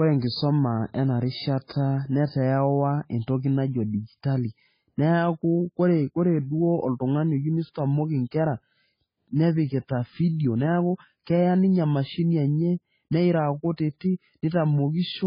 Kore enkisuma ena rishata netaa ewa entoki najo digitali. Niaku ore duoo oltungani oyieu neitamok inkera ,nepikita video, neeku keya ninye emashini enye nira akutiti, nitamokisho